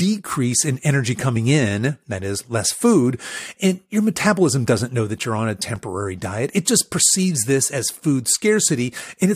decrease in energy coming in, that is less food, and your metabolism doesn't know that you're on a temporary diet. It just perceives this as food scarcity, and